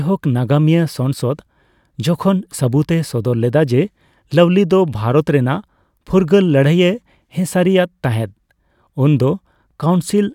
ᱱᱟᱜᱟᱢᱤᱭᱟᱹ ᱥᱚᱝᱥᱚᱫᱽ ᱡᱚᱠᱷᱚᱱ ᱥᱟᱵᱩᱫᱽ ᱮ ᱥᱚᱫᱚᱨ ᱞᱮᱫᱟ ᱡᱮ ᱞᱟᱣᱞᱤ ᱫᱚ ᱵᱷᱟᱨᱚᱛ ᱨᱮᱱᱟᱜ ᱯᱷᱩᱨᱜᱟᱹᱞ ᱞᱟᱹᱲᱦᱟᱹᱭ ᱮ ᱦᱮᱸᱥᱟᱨᱤ ᱟᱫ ᱛᱟᱸᱦᱮᱫ, ᱩᱱᱫᱚ ᱠᱟᱣᱩᱱᱥᱤᱞ